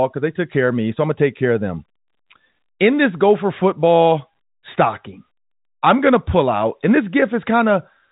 because they took care of me. So I'm going to take care of them. In this Gopher football stocking, I'm going to pull out, and this gift is kind of